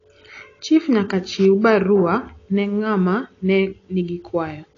chif nyaka chiew barua ne ngama ne nigi kwayo